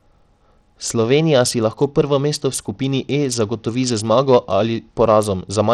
Slovenija si lahko prvo mesto v skupini E zagotovi z zmago ali porazom za